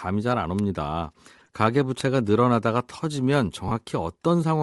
감이 잘 안 옵니다. 가계부채가 늘어나다가 터지면 정확히 어떤 상황이